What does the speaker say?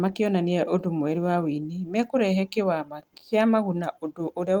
makĩonania ũndũ mwerũ wa wĩini, mekũrehe kĩwama kĩa Maguna ũndũ urĩa